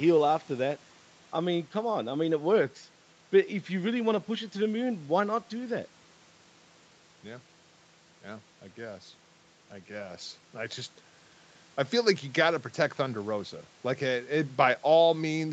heel after that. I mean, come on. I mean, it works. But if you really want to push it to the moon, why not do that? Yeah. Yeah, I guess. I guess. I just I feel like you got to protect Thunder Rosa. Like it, it, by all means